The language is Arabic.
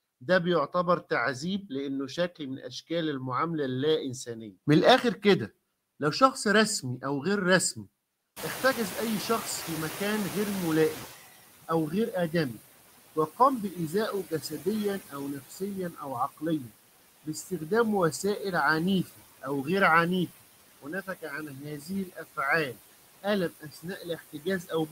ده بيعتبر تعذيب لأنه شكل من أشكال المعاملة اللا إنسانية من الآخر كده لو شخص رسمي أو غير رسمي احتجز أي شخص في مكان غير ملائم أو غير آدمي وقام بإيذائه جسديا أو نفسيا أو عقليا باستخدام وسائل عنيفة أو غير عنيفة ونتج عن هذه الأفعال ألم أثناء الاحتجاز أو